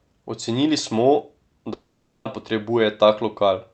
Ocenili smo, potrebuje tak lokal.